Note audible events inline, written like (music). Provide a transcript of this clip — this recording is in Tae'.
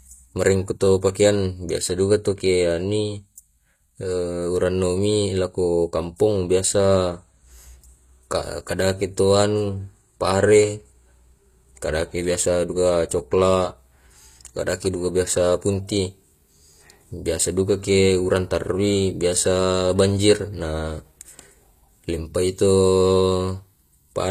marongko to pakean. Biasa duka to ke anni (hesitation) urannu mi laoko kampong, biasa (hesitation) ka kadakeki toanu pare, kadake biasa duka cokela, kadaki duka biasa kunti, biasa dukake uranta ui, biasa banjir na lempai to